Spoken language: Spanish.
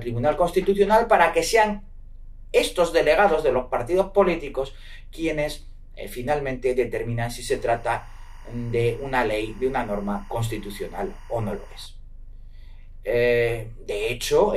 Tribunal Constitucional para que sean estos delegados de los partidos políticos quienes eh, finalmente determinan si se trata mm, de una ley, de una norma constitucional o no lo es. Eh, de hecho,